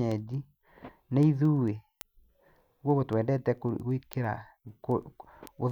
nĩ ithuĩ ũguo twendete